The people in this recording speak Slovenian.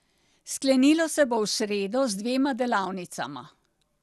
Sklenilo se bo v sredo z dvema delavnicama.